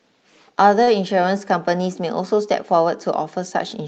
other insurance companies may also step forward to offer such